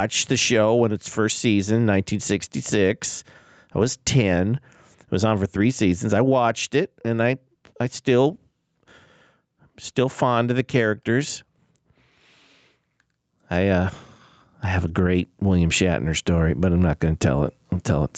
watched the show when its first season, 1966. I was 10. It was on for 3 seasons. I watched it and I I still still fond of the characters. I uh I have a great William Shatner story, but I'm not going to tell it. I'll tell it